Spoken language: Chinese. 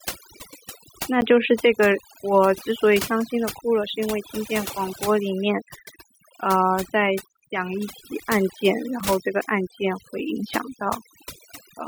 那就是这个，我之所以伤心的哭了，是因为听见广播里面，呃，在讲一起案件，然后这个案件会影响到，